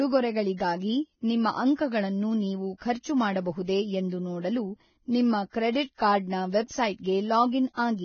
ಉಡುಗೊರೆಗಳಿಗಾಗಿ ನಿಮ್ಮ ಅಂಕಗಳನ್ನು ನೀವು ಖರ್ಚು ಮಾಡಬಹುದೇ ಎಂದು ನೋಡಲು ನಿಮ್ಮ ಕ್ರೆಡಿಟ್ ಕಾರ್ಡ್‌ನ ವೆಬ್‌ಸೈಟ್‌ಗೆ ಲಾಗ್ ಇನ್ ಆಗಿ.